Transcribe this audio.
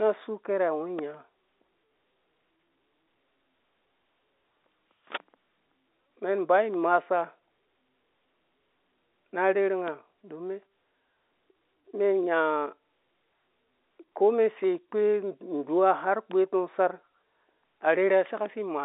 asu kɛrɛ. ungo inyaɔ umɛn inya ko umen isei ukpe ingbua har ukpe utɔng user arherha asaka asi